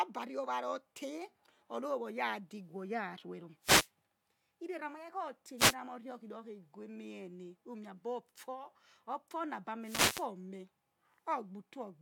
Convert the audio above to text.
va re owa ro te̱ or ro owa or ya diguwa oya re ro̱r iri eramal ye kho ti meh whor eramah or your or khe ghu̱emie neh who mi̱ aborfor or for na be ameh nor for or meh or gbuto or